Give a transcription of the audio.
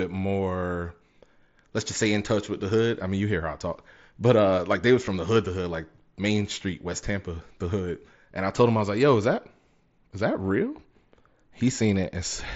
more, let's just say, in touch with the hood. I mean, you hear how I talk, but uh, like they was from the hood, the hood, like Main Street, West Tampa, the hood. And I told him I was like, "Yo, is that is that real?" He seen it and said,